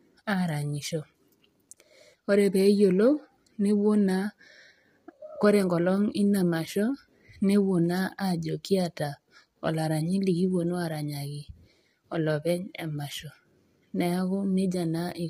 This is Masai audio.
aranyisho, ore pee eyiolou newuoi naa ore enkolong Ina masho, newuoi naa ajo kiata olaranyi lekipuonu aranyaki olopeny emasho, neaku neija naa